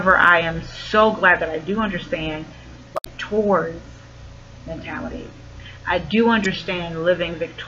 I am so glad that I do understand the victors mentality. I do understand living